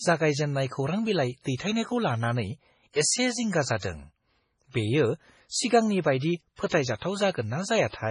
जागायजेन्नाय खौरांबिलाइ दैथायनायखौ लानानै एसे जिंगा जादों। बेयो सिगांनि बायदि फोथायजाथाव जागोन ना जायाथाय?